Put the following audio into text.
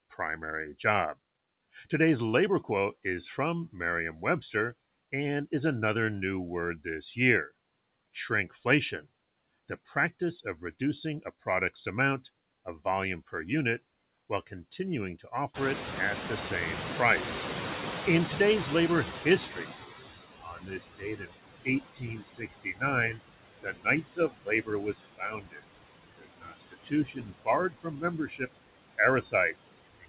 primary job. Today's labor quote is from Merriam Webster and is another new word this year shrinkflation, the practice of reducing a product's amount of volume per unit while continuing to offer it at the same price. In today's labor history, on this date in 1869, the Knights of Labor was founded. Their constitution barred from membership parasites, including